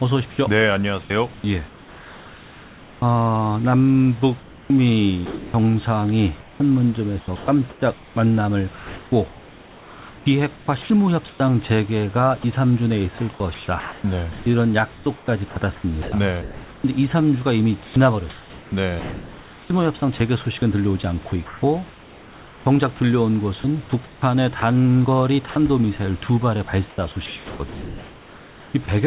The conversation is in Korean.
어서 오십시오. 네, 안녕하세요. 예. 아, 남북미 정상이 판문점에서 깜짝 만남을 갖고 비핵화 실무협상 재개가 2, 3주 내에 있을 것이다. 네. 이런 약속까지 받았습니다. 그런데 네. 2, 3주가 이미 지나버렸습니다. 네. 실무협상 재개 소식은 들려오지 않고 있고 정작 들려온 것은 북한의 단거리 탄도미사일 두 발의 발사 소식이었거든요. 이